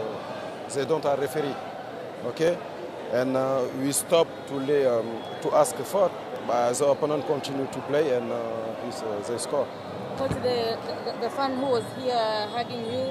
uh, they don't have referee, okay? And uh, we stop to lay um, to ask for, but the opponent continue to play and uh, uh, they score. but the, the, the, fan who was here hugging you